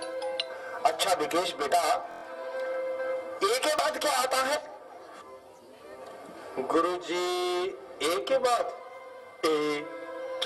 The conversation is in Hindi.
विकेश बेटा ए के बाद क्या आता है गुरुजी ए के बाद ए